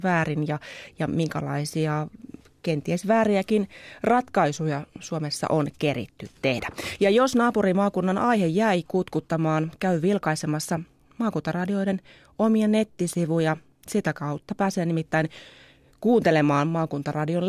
väärin ja, ja minkälaisia kenties vääriäkin ratkaisuja Suomessa on keritty tehdä. Ja jos naapurimaakunnan aihe jäi kutkuttamaan, käy vilkaisemassa maakuntaradioiden omia nettisivuja. Sitä kautta pääsee nimittäin kuuntelemaan maakuntaradion